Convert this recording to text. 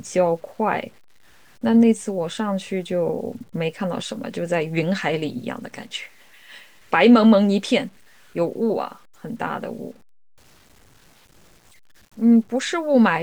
较快。那那次我上去就没看到什么，就在云海里一样的感觉，白蒙蒙一片，有雾啊，很大的雾。嗯，不是雾霾，